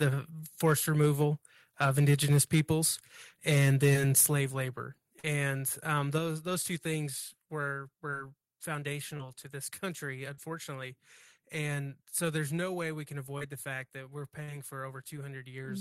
the forced removal of indigenous peoples, and then slave labor. And um, those those two things were were foundational to this country, unfortunately. And so there's no way we can avoid the fact that we're paying for over 200 years